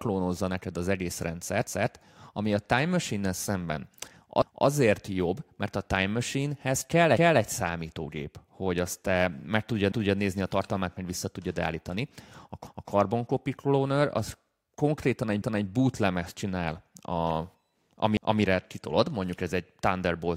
leklónozza neked az egész rendszert, ami a Time machine szemben azért jobb, mert a Time Machine-hez kell egy számítógép, hogy azt te meg tudjad nézni a tartalmát, meg vissza tudjad állítani. A Carbon Copy Cloner az konkrétan egy bootlemez csinál, a, amire kitolod, mondjuk ez egy Thunderboltos